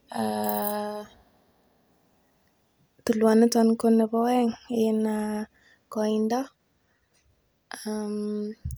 tulwonito ko nebo oeng en koindo